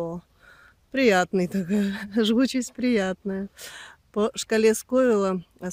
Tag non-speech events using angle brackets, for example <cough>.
Приятный такой. <laughs> Жгучесть приятная. По шкале Сковила